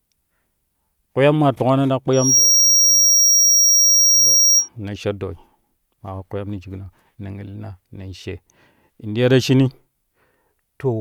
kpiyam man tukano ta kpiyam doo in teuno ya to mono illo ne sho doo to ma ka kpiyam ti shukno nen illina nen she in ti ya ta shinii to